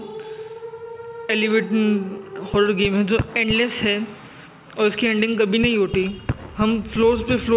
elevate horror game है जो endless है और इसकी एंडिंग कभी नहीं होती हम फ्लोर्स पे